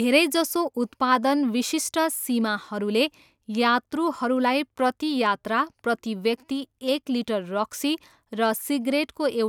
धेरैजसो उत्पादन विशिष्ट सीमाहरूले यात्रुहरूलाई प्रति यात्रा, प्रति व्यक्ति एक लिटर रक्सी र सिगरेटको एउटा